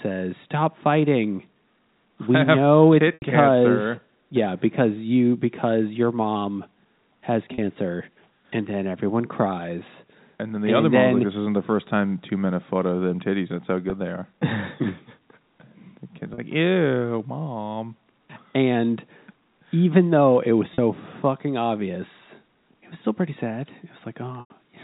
says, "Stop fighting. We know it's because cancer." yeah, because you because your mom has cancer." And then everyone cries. And then the And other mom's like, this isn't the first time two men have fought over them titties. That's how good they are. the kid's like, ew, mom. and even though it was so fucking obvious, it was still pretty sad. It was like, oh,